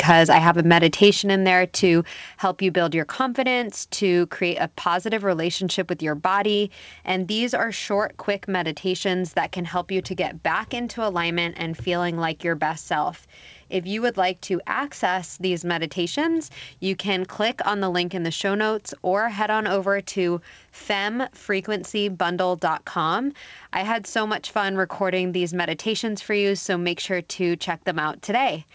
because I have a meditation in there to help you build your confidence, to create a positive relationship with your body. And these are short, quick meditations that can help you to get back into alignment and feeling like your best self. If you would like to access these meditations, you can click on the link in the show notes or head on over to femfrequencybundle.com. I had so much fun recording these meditations for you, so make sure to check them out today.